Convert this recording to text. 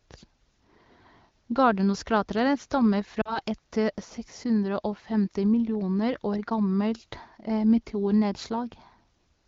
Gardnoskrateret stammer fra et 650 millioner år gammelt meteornedslag.